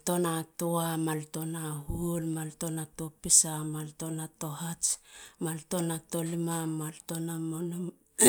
na tua,. maloto na huol. maloto na topisa. maloto na tohats. maloto na tolima. maloto na tonom.